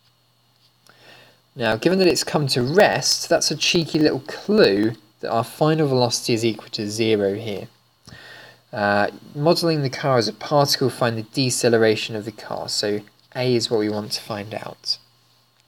Now, given that it's come to rest, that's a cheeky little clue that our final velocity is equal to zero here. Uh, modelling the car as a particle, find the deceleration of the car. So A is what we want to find out.